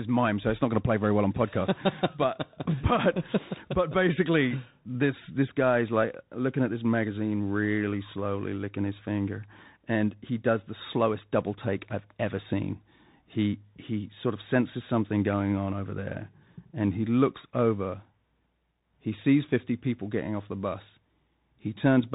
is mime, so it's not going to play very well on podcast. but but but basically, this this guy's like looking at this magazine really slowly, licking his finger, and he does the slowest double take I've ever seen. He he sort of senses something going on over there, and he looks over he sees 50 people getting off the bus. He turns